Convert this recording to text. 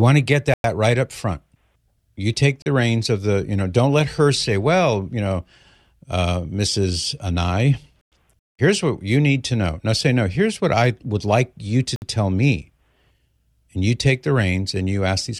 want to get that right up front. You take the reins of the, you know, don't let her say, well, you know, uh, Mrs. Anai, here's what you need to know. Now say, no, here's what I would like you to tell me. And you take the reins and you ask these